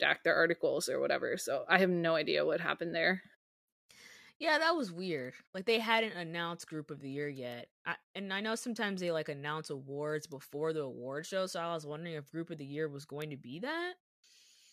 redact their articles or whatever. So I have no idea what happened there. Yeah, that was weird. Like they hadn't announced group of the year yet. I, and I know sometimes they like announce awards before the award show, so I was wondering if group of the year was going to be that.